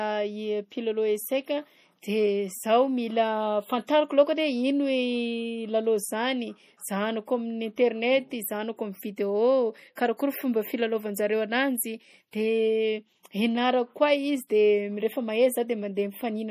i- mpilalao eseka, de zaho mila fantariko alohakany hoe ino i lalao zany, zahanako amin'internet, zahanako vidéo, karakory fomba filalaovan'jareo ananjy? De ianarako koa izy de rehefa mahay za de mandeha mifaninana